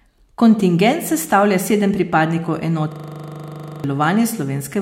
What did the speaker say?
Kontingent sestavlja sedem pripadnikov enote delovanje slovenske